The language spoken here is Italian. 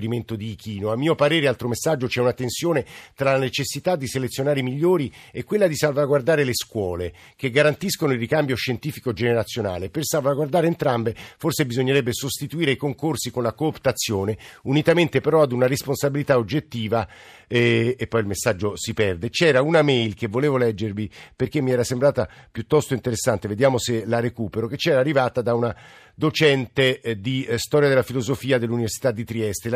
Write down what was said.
suggerimento di Ichino. A mio parere, altro messaggio, c'è una tensione tra la necessità di selezionare i migliori e quella di salvaguardare le scuole, che garantiscono il ricambio scientifico generazionale. Per salvaguardare entrambe, forse bisognerebbe sostituire i concorsi con la cooptazione, unitamente però ad una responsabilità oggettiva e, eh, e poi il messaggio si perde. C'era una mail che volevo leggervi perché mi era sembrata piuttosto interessante, vediamo se la recupero, che c'era arrivata da una docente eh, di eh, storia della filosofia dell'Università di Trieste. La